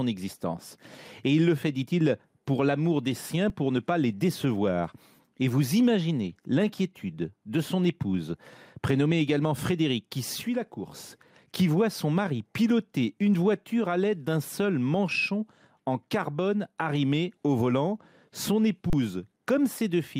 existence. Et il le fait, dit-il, pour l'amour des siens, pour ne pas les décevoir. Et vous imaginez l'inquiétude de son épouse, prénommée également Frédéric, qui suit la course, qui voit son mari piloter une voiture à l'aide d'un seul manchon en carbone arrimé au volant, son épouse, comme ses deux